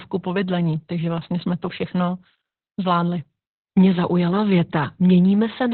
po bydlení. Takže vlastně jsme to všechno zvládli. Mě zaujala věta, měníme se na